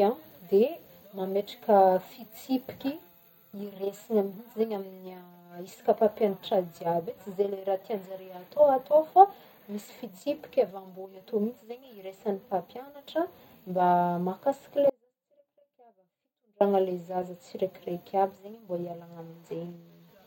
an, de mametraka fitsipiky hiresagna mintsy zegny ami- isaka mpampianatra jiaby e, tsy ze le raha tianjare atô atô fô misy fitsipiky avy ambôny atô zegny iresagn'ny mpampianatra mba mahakasiky le fitondragna le zaza tsiraikiraiky aby zegny mba hialagna amzegny.